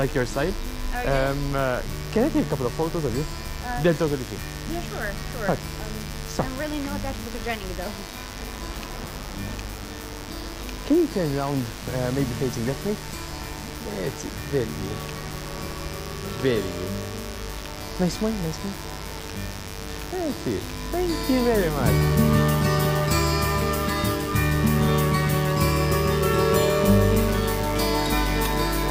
like your style. Okay. Oh, um, uh, can I take a couple of photos of you? Uh, They're totally free. Yeah, sure, sure. Okay. Um, so. I'm really not that photogenic, though. Can you turn around, uh, maybe facing that way? That's it. Very good. Very good. Nice one, nice one. That's it. Thank you very much.